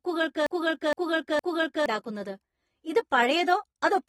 ഈടാക്കുന്നത്? ഇത് പഴയതോ അതോ